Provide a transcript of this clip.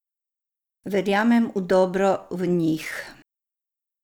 Verjamem v dobro v njih.